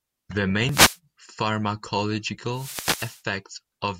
The main pharmacological effects of